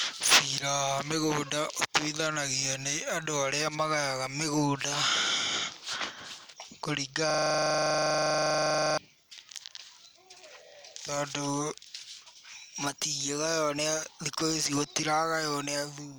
Ciira wa mĩgũnda ũtwithanagio nĩ andũ arĩa marĩmaga mĩgũnda kũringana tondũ thikũ ici gũtiragaywo nĩ athuri.